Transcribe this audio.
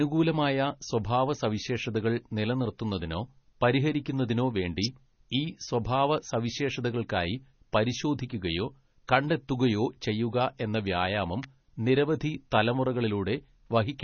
അനുകൂലമായ സ്വഭാവസവിശേഷതകൾ നിലനിർത്തുന്നതിനോ പരിഹരിക്കുന്നതിനോ വേണ്ടി ഈ സ്വഭാവസവിശേഷതകൾക്കായി പരിശോധിക്കുകയോ കണ്ടെത്തുകുയോ ചെയ്യുക എന്ന വ്യായാമം നിരവധി തലമുറകളിലൂടെ